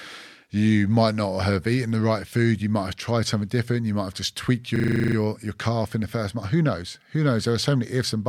you might not have eaten the right food. You might have tried something different. You might have just tweaked your, your calf in the first month. Who knows? Who knows? There are so many ifs and